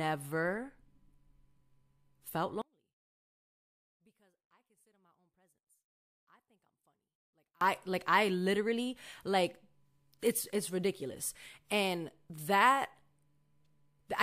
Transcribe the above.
never felt lonely because i consider my own presence i think i'm funny like i like i literally like it's it's ridiculous and that i